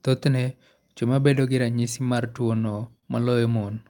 Thothne, chwo ema bedo gi ranyisi mar tuwono moloyo mon.